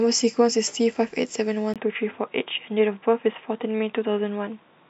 Number Sequence is T five eight seven one two three four H and date of birth is fourteen May two thousand and one